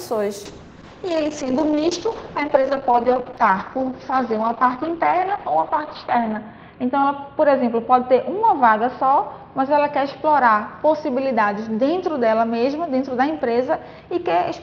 pessoas. E ele sendo misto, a empresa pode optar por fazer uma parte interna ou uma parte externa. Então, ela, por exemplo, pode ter uma vaga só, mas ela quer explorar possibilidades dentro dela mesma, dentro da empresa, e quer